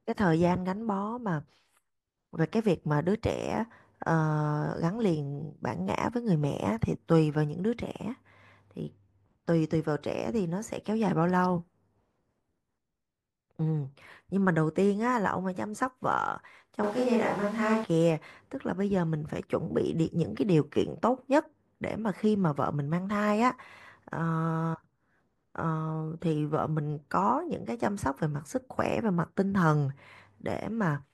cái thời gian gắn bó mà về cái việc mà đứa trẻ ờ, gắn liền bản ngã với người mẹ á, thì tùy vào những đứa trẻ thì tùy tùy vào trẻ thì nó sẽ kéo dài bao lâu ừ. nhưng mà đầu tiên á là ông phải chăm sóc vợ trong cái giai đoạn mang thai kìa tức là bây giờ mình phải chuẩn bị đi- những cái điều kiện tốt nhất để mà khi mà vợ mình mang thai á ờ, ờ, thì vợ mình có những cái chăm sóc về mặt sức khỏe về mặt tinh thần để mà